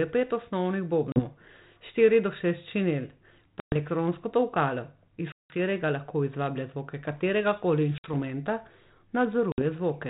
je pet osnovnih bobnov, štiri do šest činel, pa elektronsko tolkalo, iz katerega lahko izvablja zvoke kateregakoli inštrumenta, nadzoruje zvoke.